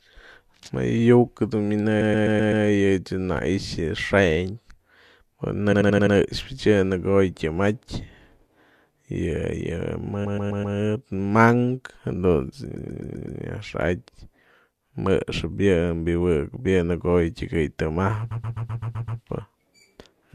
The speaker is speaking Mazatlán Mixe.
Më yë yu'uk du minëyën yë dun në i'ixë më yë xë'ënkë jë'ëxpëty yë në ko'o tyamatyë yë yë mëdë mankë jadun ejt's yë nyaj xa'atyë mjëxë'ëp yë, biwëkëp yë në ko'o yë tyëkëy tëmajpë